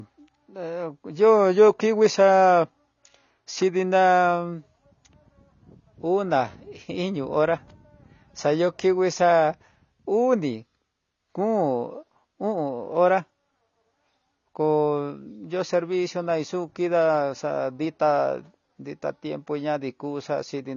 yo yo kikui xa'á xhidina uná iño hora, xa yo kikui xa'á uui kom, o'on hora ko yo servicio xa yo kida xá ditá tiempo ña dikuxa